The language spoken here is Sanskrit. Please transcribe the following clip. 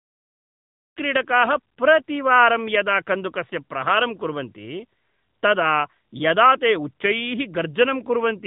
टेनिस्क्रीडकाः प्रतिवारं यदा कन्दुकस्य प्रहारं कुर्वन्ति, तदा यदा ते उच्चैः गर्जनं कुर्वन्ति